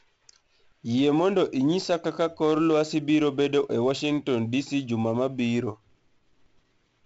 yie mondo inyisa kaka kor lwasi birobedo e washington d. c. juma mabiro